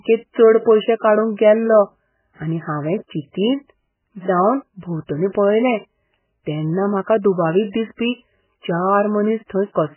चड पयशे काडूंक गेल्लों आनी हांवें चिंतीत जावन भोंवतणी पळयलें तेन्ना म्हाका दुबावित दिसपी चार मनीस थंय